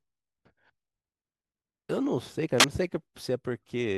Eu não sei, cara. Não sei que- se é porque